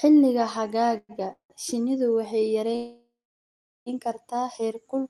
Xilliga xagaaga, shinnidu waxay yarayn kartaa heerkulka